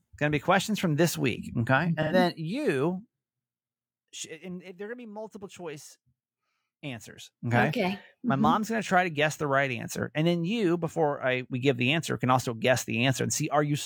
Going to be questions from this week. Okay. Mm-hmm. then you, sh- and they're going to be multiple choice answers. Okay. Okay. My mm-hmm. mom's going to try to guess the right answer. And then you, before I we give the answer, can also guess the answer and see are you